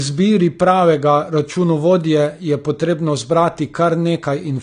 izbiri pravega računovodje je potrebno zbrati kar nekaj